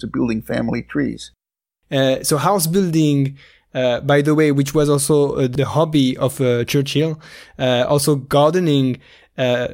of building family trees. Uh, so, house building, uh, by the way, which was also uh, the hobby of uh, Churchill, uh, also gardening,